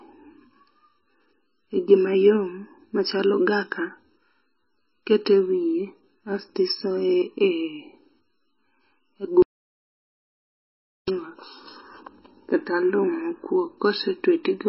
gima yom machal ogaka iketo e wiye kasto isoye e gunia kata lo mokuok ,kosetuo tigole